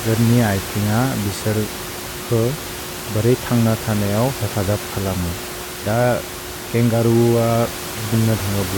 विस्नि ऐथिन्ग, विसर् बरे थन्ग थनेओ हेफजप् खलम। द केन्ग रु बुन्ग्न थन्ग ब्ल,